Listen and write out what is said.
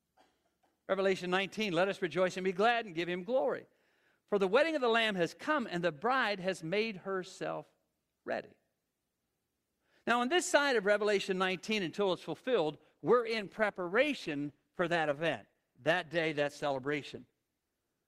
Revelation 19, let us rejoice and be glad and give him glory. For the wedding of the Lamb has come, and the bride has made herself ready. Now, on this side of Revelation 19, until it's fulfilled, we're in preparation for that event, that day, that celebration.